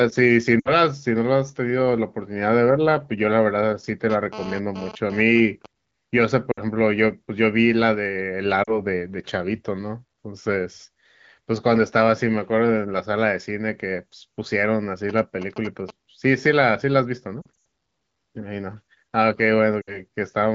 si, si las, si no la has tenido la oportunidad de verla, pues yo la verdad sí te la recomiendo mucho. A mí, yo sé, por ejemplo, yo, pues yo vi la de El Aro de, de Chavito, ¿no? Entonces, pues cuando estaba así, me acuerdo en la sala de cine que pues, pusieron así la película y pues sí, sí la, sí la has visto, ¿no? Me imagino. Ah, ok, bueno, que, que estábamos